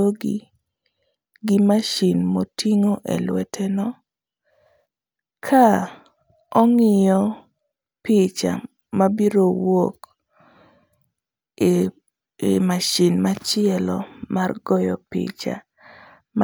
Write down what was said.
dhogi gi mashin moting'o elweteno ka ong'iyo picha mabiro wuok e mashin machielo mar goyo picha,